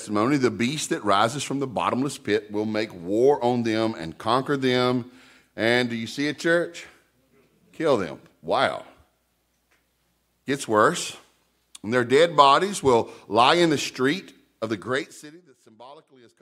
testimony, the beast that rises from the bottomless pit will make war on them and conquer them. And do you see a church? Kill them. Wow. Gets worse. And their dead bodies will lie in the street of the great city that symbolically is